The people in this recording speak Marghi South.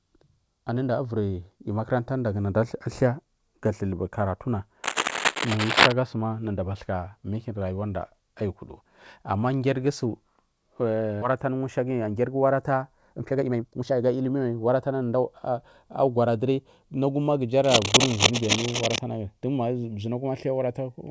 anuda lviri yu mkuranta kuda athai ga thuthusu karatuna nagu kuragu suma nada bathik a mulai raywarda ayukudu manage a girigu su warata anu musha agiru warata piyagu ayumai waratana nada agwara chiri kuma kija ala gunn zunubi du waratana du zir uwanyi athal warata